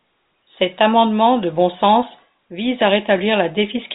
Cet amendement de bon sens vise à rétablir la